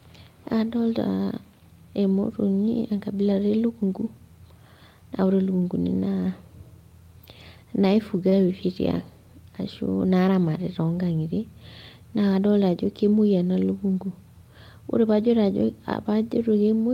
Adolta emotonyi enkabila elukunku, na ore lukunkuni naa naifugai oshi tiang'. Ashu naramati tonkang'itie, na kadolta ajo kemoi ena lukunku. Ore pajito ajo, pajito kemoi,